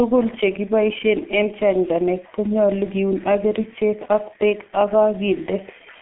tugul chekiboishen en chanchanet konyolu kiun ak kerichek ak beek che kakinde